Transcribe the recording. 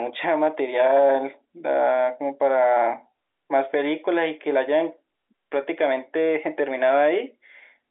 mucha material, da como para más películas y que la hayan prácticamente terminado ahí.